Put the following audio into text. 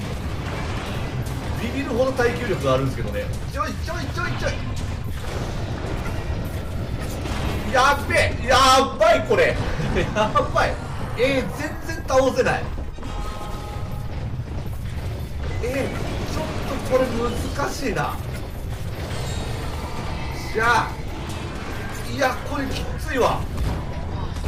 ビビるほど耐久力があるんですけどねちょいちょいちょいちょいやっべえやばいこれ やばいえー、全然倒せないえー、ちょっとこれ難しいなじゃあいやこれきついわ